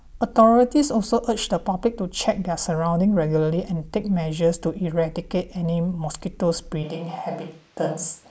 authorities also urge the public to check their surroundings regularly and take measures to eradicate any mosquito breeding habitats